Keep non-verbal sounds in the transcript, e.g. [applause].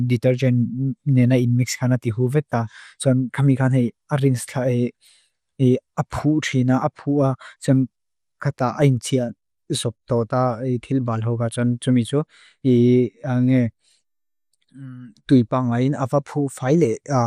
ditérgén né na inmix kan atihúveka tsan. Kámi kan hei arinsla e apú tlhéna apú a tsan kata aintia soptó. Tlhél balhóka tsan tsumitsó. I ángé [hesitation] tuipa ángá yín áfapú faile